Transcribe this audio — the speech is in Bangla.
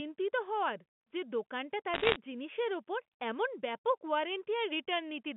নিশ্চিন্ত হওয়ার যে দোকানটা তাদের জিনিসের উপর এমন ব্যাপক ওয়ারেন্টি আর রিটার্ণ নীতি